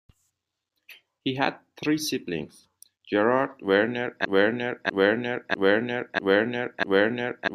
He had three siblings: Gerhard, Werner